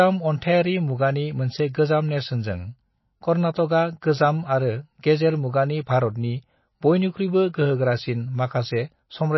अन्थायारि मुगानि मोनसे गोजाम नेरसोनजों, कर्नाटकआ गोजाम आरो गेजेर मुगानि भारतनि बयनिख्रुयबो गोहोगोरासिन माखासे